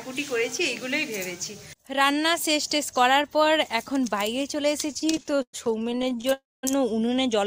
কাটাকুটি করেছি এইগুলোই ভেবেছি রান্না শেষ টেস করার পর এখন বাইরে চলে এসেছি তো সৌমেনের জন্য উনুনে জল